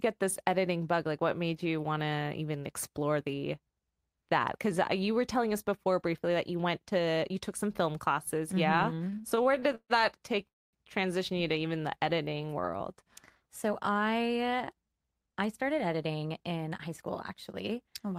get this editing bug? Like what made you want to even explore the that? Cuz uh, you were telling us before briefly that you went to you took some film classes, yeah? Mm-hmm. So where did that take transition you to even the editing world? So I I started editing in high school actually. Oh,